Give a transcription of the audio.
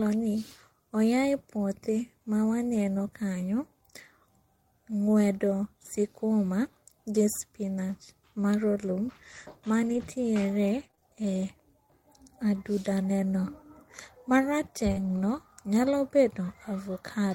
chaloni oyae puothe mawaneno kanyo ng'wedo sikuma gi spinach marolum manitiere e aduda neno. Marateng'no nyalo bedo avocado,